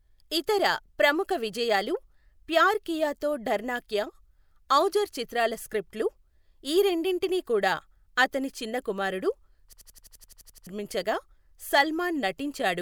ఇతర ప్రముఖ విజయాలు ప్యార్ కియా తో డర్నా క్యా, ఔజార్ చిత్రాల స్క్రిప్ట్లు, ఈ రెండింటినీ కూడా అతని చిన్న కుమారుడు నిర్మించగా, సల్మాన్ నటించాడు.